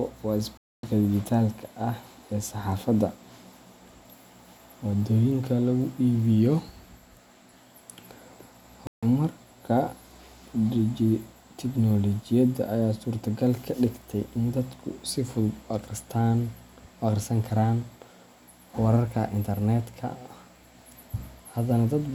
waa isbeddelka dijitaalka ah ee saxaafadda waddooyinka lagu iibiyo. Horumarka tiknoolajiyada ayaa suurtagal ka dhigay in dadku si fudud ugu akhrisan karaan wararka internetka, haddana dad